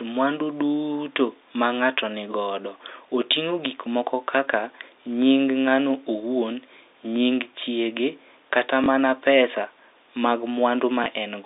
mwandu duto ma ng'ato nigodo. Oting'o gik moko kaka nying ng'ano owuon, nying chiege, kata mana pesa mag mwandu ma en